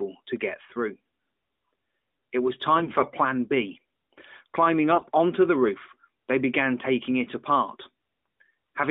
to get through. It was time for Plan B. Climbing up onto the roof, they began taking it apart. Having